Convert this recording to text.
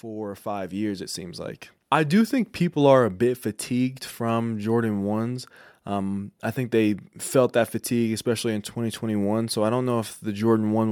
or five years, it seems like. I do think people are a bit fatigued from Jordan 1s. Um, I think they felt that fatigue, especially in 2021. So I don't know if the Jordan 1